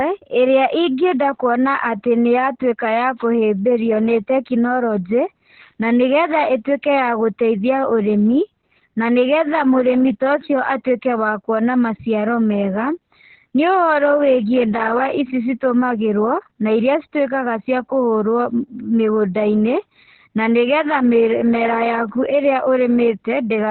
ĩrĩa ingĩenda kuona atĩ nĩyatuĩka ya kũhĩmbĩrio nĩ tekinorojĩ, na nĩgetha ĩtuĩke ya gũteithia ũrĩmi, na nĩgetha mũrĩmi ta ũcio atuĩke wa kuona maciaro mega, nĩ ũhoro wĩgiĩ ndawa ici citũmagĩrwo, na iria cituĩkaga cia kũhũrwo mĩgũndainĩ, na nĩgetha mĩmera yaku ĩrĩa ũrĩmĩte,